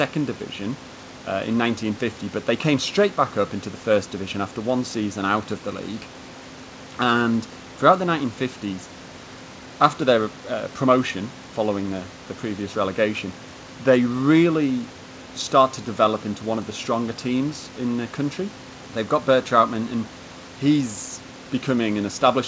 second division. Uh, in 1950, but they came straight back up into the first division after one season out of the league. And throughout the 1950s, after their uh, promotion following the, the previous relegation, they really start to develop into one of the stronger teams in the country. They've got Bert Trautmann, and he's becoming and establishing